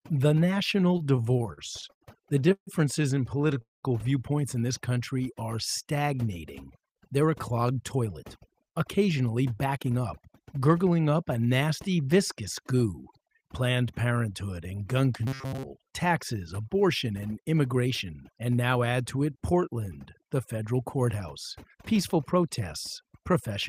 The national divorce. The differences in political viewpoints in this country are stagnating. They're a clogged toilet, occasionally backing up, gurgling up a nasty, viscous goo. Planned Parenthood and gun control, taxes, abortion, and immigration, and now add to it Portland, the federal courthouse, peaceful protests, professional